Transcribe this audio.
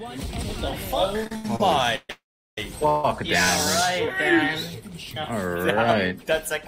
Oh my. Fuck, down. All right, right, Alright. That second